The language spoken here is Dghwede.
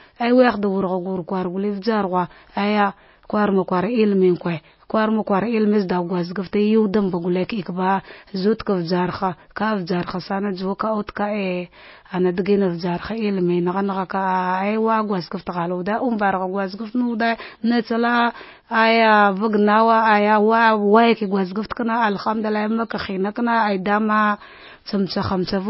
awaihada wuwad kurgula warghu gwama ilimenyne kuma kur zahghe da guskefte dambe gule kanaliba zudka vjarha aha digma warha lime nanaghaka wa'ah guskake ghalwaka adumbargha gaskefe mwude natsa la'ah aja vaganawa ayawa'ah waya ki gaskefe kana alhamdulullah makama karama tsamotsan hana ghsta va